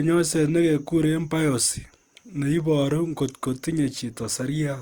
kanyoiset negekuren biopsy neiboru kot ko tinye chito seriat